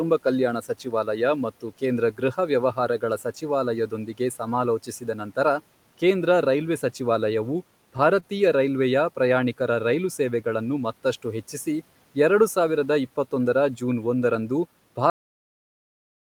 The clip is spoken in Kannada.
ಕಲ್ಯಾಣ ಸಚಿವಾಲಯ ಮತ್ತು ಕೇಂದ್ರ ಗೃಹ ವ್ಯವಹಾರಗಳ ಸಚಿವಾಲಯಯೊಂದಿಗೆ ಸಮಾಲೋಚಿಸಿದ ನಂತರ, ಕೇಂದ್ರ ರೈಲ್ವೆ ಸಚಿವಾಲಯವು, ಭಾರತೀಯ ರೈಲ್ವೆಯ ಪ್ರಯಾಣಿಕರ ರೈಲು ಸೇವೆಗಳನ್ನು ಮತ್ತಷ್ಟು ಹೆಚ್ಚಿಸಿ, ಎರಡು ಸಾವಿರದ ಇಪ್ಪತ್ತೊಂದರ ಜೂನ್ ಒಂದರಂದು, ಪುನರಾರಂಭಿಸುವುದಾಗಿ